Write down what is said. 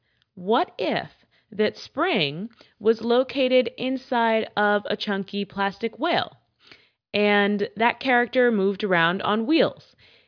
what if that spring was located inside of a chunky plastic whale? And that character moved around on wheels.